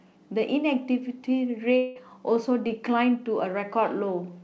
the inactivity rate also declined to a record low